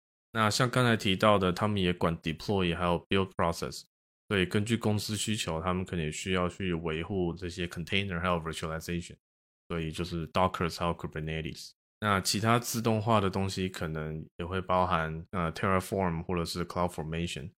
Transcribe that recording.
那像刚才提到的，他们也管 deploy，还有 build process，所以根据公司需求，他们能也需要去维护这些 container，还有 virtualization，所以就是 Docker，还有 Kubernetes。那其他自动化的东西可能也会包含呃 Terraform 或者是 CloudFormation。